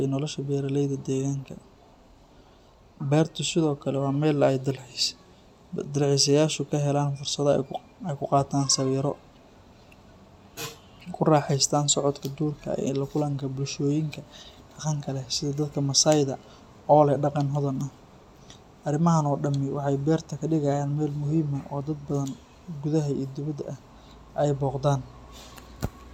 iyo nolosha beeraleyda deegaanka. Beertu sidoo kale waa meel ay dalxiisayaashu ka helaan fursado ay ku qaataan sawirro, ku raaxaystaan socodka duurka iyo la kulanka bulshooyinka dhaqanka leh sida dadka Maasai-da oo leh dhaqan hodan ah. Arrimahan oo dhami waxay beerta ka dhigayaan meel muhiim ah oo dad badan oo gudaha iyo dibadda ah ay booqdaan.